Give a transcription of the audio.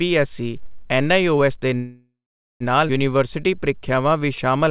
CBSE, NIOS ਦੇ ਨਾਲ university ਪਰੀਖਿਆਵਾਂ ਵੀ ਸ਼ਾਮਲ